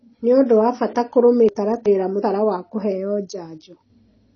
nĩ ũndũ wa bata kũrũmĩrĩra mũtaratara wa kũheo njanjo